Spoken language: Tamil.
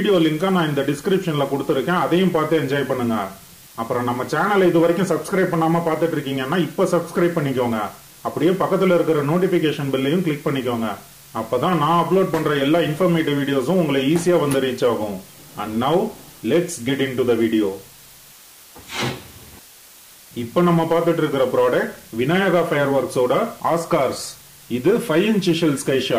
வீடியோ லிங்கை நான் இந்த டிஸ்கிரிப்ஷனில் கொடுத்துருக்கேன் அதையும் பார்த்து என்ஜாய் பண்ணுங்க அப்புறம் நம்ம சேனலை இது வரைக்கும் சப்ஸ்கிரைப் பண்ணாமல் பார்த்துட்டு இருக்கீங்கன்னா இப்போ சப்ஸ்கிரைப் பண்ணிக்கோங்க அப்படியே பக்கத்தில் இருக்கிற நோட்டிஃபிகேஷன் பில்லையும் கிளிக் பண்ணிக்கோங்க அப்போ தான் நான் அப்லோட் பண்ணுற எல்லா இன்ஃபர்மேட்டிவ் வீடியோஸும் உங்களை ஈஸியாக வந்து ரீச் ஆகும் and now let's get into the video இப்போ நம்ம பார்த்துட்டு இருக்கிற ப்ராடக்ட் விநாயகா ஃபயர் ஒர்க்ஸோட ஆஸ்கார்ஸ் இது ஃபைவ் இன்ச் ஷெல் ஸ்கை